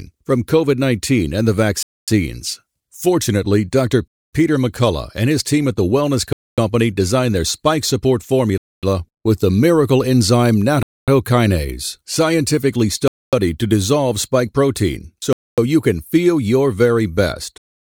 from COVID 19 and the vaccines. Fortunately, Dr. Peter McCullough and his team at the Wellness Company designed their spike support formula with the miracle enzyme nattokinase, scientifically studied to dissolve spike protein so you can feel your very best.